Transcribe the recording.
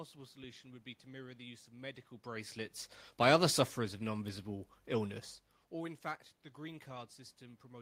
possible solution would be to mirror the use of medical bracelets by other sufferers of non-visible illness, or in fact the green card system promoted